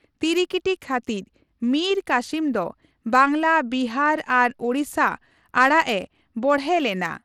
ᱛᱤᱨᱤᱠᱤᱴᱤ ᱠᱷᱟᱹᱛᱤᱨ ᱢᱤᱨ ᱠᱟᱹᱥᱤᱢ ᱫᱚ ᱵᱟᱝᱞᱟ, ᱵᱤᱦᱟᱨ ᱟᱨ ᱳᱲᱤᱥᱟ ᱟᱲᱟᱜ ᱮ ᱵᱚᱲᱦᱮ ᱞᱮᱱᱟ ᱾